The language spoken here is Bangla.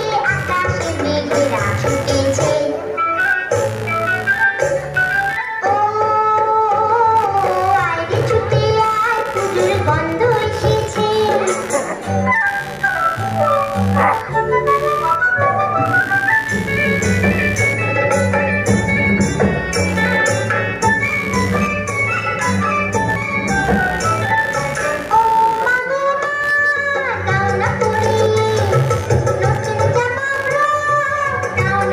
Bye.